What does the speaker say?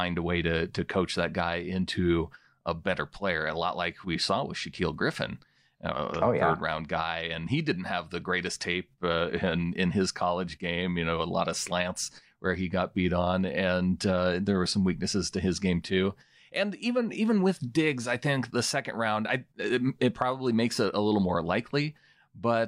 find a way to to coach that guy into a better player. A lot like we saw with Shaquill Griffin, uh, oh, yeah. third round guy, and he didn't have the greatest tape uh, in in his college game. You know, a lot of slants where he got beat on, and uh, there were some weaknesses to his game too and even even with Diggs, I think the second round, I it, it probably makes it a little more likely but